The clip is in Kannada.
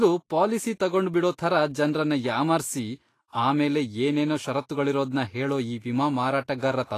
ಪಾಲಿಸಿ ತಗೊಂಡ್ಬಿಡೋ ಥರ ಜನ್ರನ್ನ ಯಾಮಾರ್ಸಿ ಆಮೇಲೆ ಏನೇನೋ ಷರತ್ತುಗಳಿರೋದ್ನ ಹೇಳೋ ಈ ವಿಮಾ ಮಾರಾಟಗಾರ್ರ